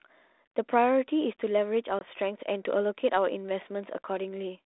the priority is to leverage our strengths and to allocate our investments accordingly